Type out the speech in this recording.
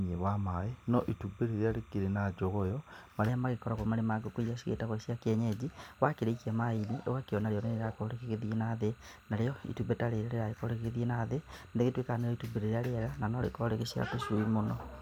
wa maaĩ, no itumbĩ rĩrĩa rĩkĩrĩ na jogoo ĩyo, marĩa magĩkoragwo marĩ ma ngũkũ iria cigĩtagwo cia kĩenyeji, wakĩrĩikia maĩ-inĩ, ũgakĩona rĩo nĩ rĩrakorwo rĩgĩgĩthiĩ na thĩ. Narĩo itumbĩ ta rĩrĩ rĩragĩkorwo rĩgĩgĩthiĩ na thĩ, rĩgĩtwĩkaga nĩrĩo itumbĩ rĩrĩa rĩega na rĩkorwo rĩgĩciara tũcui mũno.